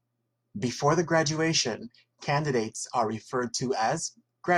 Before the graduation, candidates are referred to as